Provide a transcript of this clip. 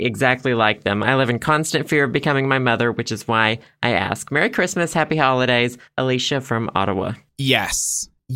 exactly like them? I live in constant fear of becoming my mother, which is why I ask. Merry Christmas, Happy Holidays, Alicia from Ottawa. Yes.